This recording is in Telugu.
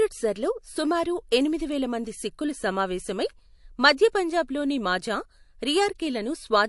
అమృత్సర్లో సుమారు ఎనిమిది వేల మంది సిక్కులు సమావేశమై మధ్య పంజాబ్లోని మాఝా, రియార్కీలను